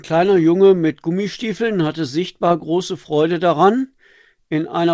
kleiner Junge mit Gummistiefeln hatte sichtbar große Freude daran, in einer